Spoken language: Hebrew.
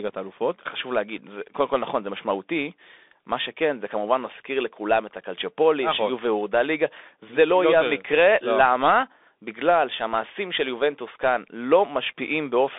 בליגת האלופות. חשוב להגיד, זה, קודם כל נכון, זה משמעותי, מה שכן, זה כמובן מזכיר לכולם את הקלצ'ופולי, נכון. שיהיו והורדה ליגה. זה לא, לא יהיה המקרה, לא. למה? בגלל שהמעשים של יובנטוס כאן לא משפיעים באופן